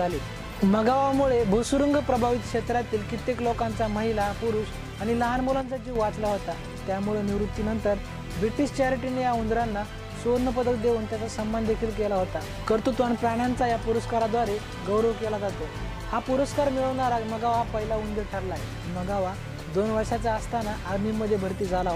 झाले मगावामुळे भूसुरुंग प्रभावित क्षेत्रातील कित्येक लोकांचा महिला पुरुष आणि लहान मुलांचा जीव वाचला होता त्यामुळे निवृत्तीनंतर ब्रिटिश चॅरिटीने या उंदरांना पदक देऊन त्याचा सन्मान देखील केला होता कर्तृत्व आणि प्राण्यांचा या पुरस्काराद्वारे गौरव केला जातो हा पुरस्कार मिळवणारा मगावा पहिला उंदीर ठरला आहे मगावा दोन वर्षाचा असताना आर्मीमध्ये भरती झाला